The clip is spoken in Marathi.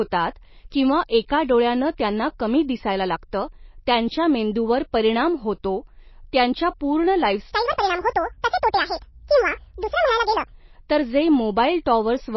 होतात किंवा एका डोळ्यानं त्यांना कमी दिसायला लागतं त्यांच्या मेंदूवर परिणाम होतो त्यांच्या पूर्ण लाईफस्टाईलवर परिणाम होतो तसे तोटे आहेत किंवा दुसरं म्हणायला गेलं तर जे मोबाईल टॉवर्स